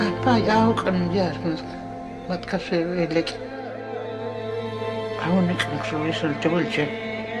apā jaukan jās. Matkas ir vēlēt. Haunik naksuvis al tawilče.